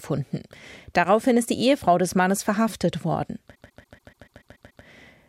gefunden. Daraufhin ist die Ehefrau des Mannes verhaftet worden.